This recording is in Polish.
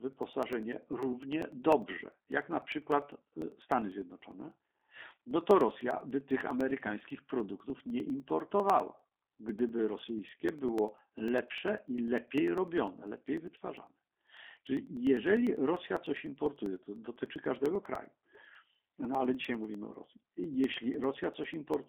wyposażenie równie dobrze, jak na przykład e, Stany Zjednoczone, no to Rosja by tych amerykańskich produktów nie importowała, gdyby rosyjskie było lepsze i lepiej robione, lepiej wytwarzane. Czyli jeżeli Rosja coś importuje, to dotyczy każdego kraju. No ale dzisiaj mówimy o Rosji. Jeśli Rosja coś importuje,